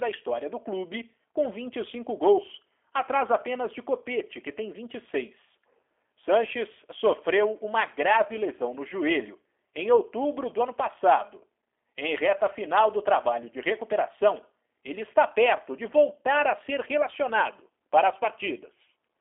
da história do clube, com 25 gols, atrás apenas de Copete, que tem 26. Sanches sofreu uma grave lesão no joelho em outubro do ano passado. Em reta final do trabalho de recuperação, ele está perto de voltar a ser relacionado para as partidas.